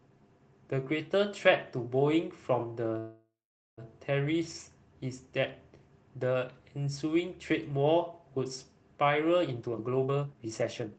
the greater threat to Boeing from the tariffs is that the ensuing trade war would spiral into a global recession